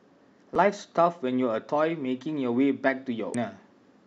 life's tough when you're a toy making your way back to your owner